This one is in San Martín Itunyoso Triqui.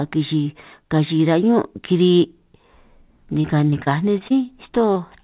kichiij kachiij ran' ñún' kiri' ni kanikaj nej sí sto'oo